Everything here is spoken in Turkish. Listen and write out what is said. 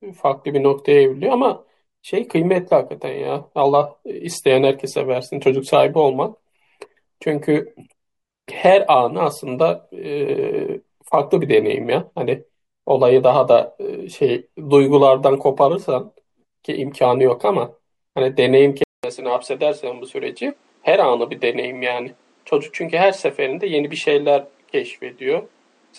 farklı bir noktaya evriliyor ama şey kıymetli hakikaten ya. Allah isteyen herkese versin çocuk sahibi olmak. Çünkü her anı aslında e, farklı bir deneyim ya. Hani olayı daha da e, şey duygulardan koparırsan ki imkanı yok ama hani deneyim kelimesini hapsedersen bu süreci her anı bir deneyim yani. Çocuk çünkü her seferinde yeni bir şeyler keşfediyor.